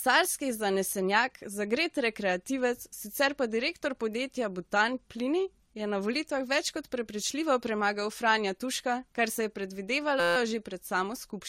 Kolesarski zanesenjak, zagret rekreativec, sicer pa direktor podjetja Butan Plini, je na volitvah več kot prepričljivo premagal Franja Tuška, kar se je predvidevalo že pred samo